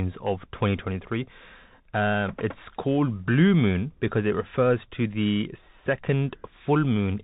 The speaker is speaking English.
of 2023 um, it's called blue moon because it refers to the second full moon